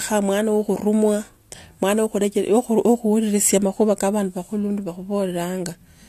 mwana wo khurumwa mwana wo khu khulusya makhuwa ka bandu bakhulundu bakhubolanga.